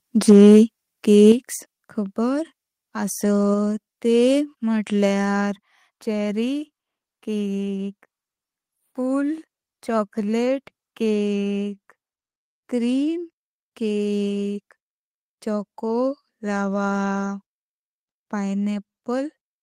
जे cakes खबर असात ते म्हुटल्यार cherry cake, full chocolate cake, cream cake, choco lava. Pineapple